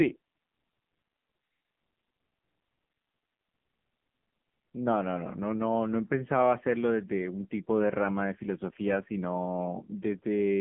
Sí. No, no, no, no, no, no pensaba hacerlo desde un tipo de rama de filosofía, sino